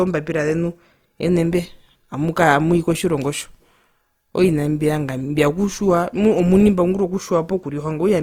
ozombapira zenu ene mbe amwii kotjirongo tjo oovina mbimbivanga ami mbivanga okutjiwa omuni mbaungurwa okutjiwa poo kurihonga okutja